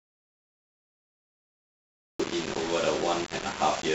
put in over the one and a half years